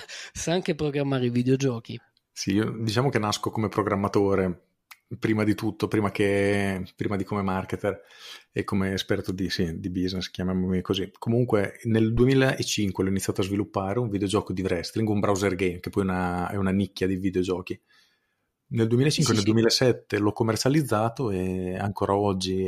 sa, anche programmare i videogiochi. Sì, io, diciamo che nasco come programmatore, prima di tutto, prima, che, prima di come marketer e come esperto di, sì, di, business, chiamiamoli così. Comunque nel 2005 l'ho iniziato a sviluppare un videogioco di wrestling, un browser game, che poi una, è una nicchia di videogiochi. Nel 2005 e sì, nel 2007 sì. l'ho commercializzato e ancora oggi